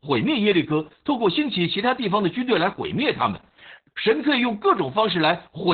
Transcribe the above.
毁灭耶利哥，透过兴起其他地方的军队来毁灭他们。神可以用各种方式来毁